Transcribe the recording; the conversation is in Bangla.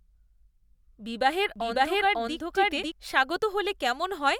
"বিবাহের অন্ধকার দিকটিতে স্বাগত" হলে কেমন হয়?